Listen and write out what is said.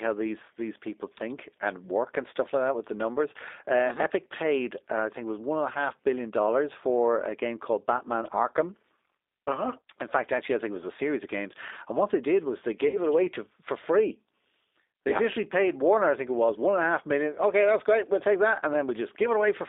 how these these people think and work and stuff like that with the numbers. Uh, mm-hmm. Epic paid, uh, I think, it was one and a half billion dollars for a game called Batman Arkham. Uh huh. In fact, actually, I think it was a series of games. And what they did was they gave it away to for free. They yeah. literally paid Warner, I think it was, one and a half million. Okay, that's great. We'll take that, and then we just give it away for